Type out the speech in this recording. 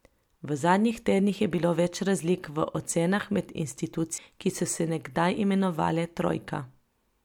V zadnjih tednih je bilo več razlik v ocenah med institucijami, ki so se nekdaj imenovale trojka.